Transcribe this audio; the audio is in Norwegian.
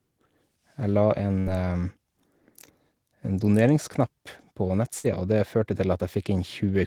Jeg la en en doneringsknapp på nettsia, og det førte til at jeg fikk inn tjue